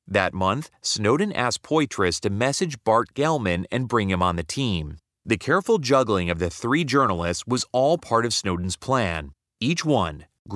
That month, Snowden asked Poitras to message Bart Gellman and bring him on the team. The careful juggling of the three journalists was all part of Snowden's plan. Each one,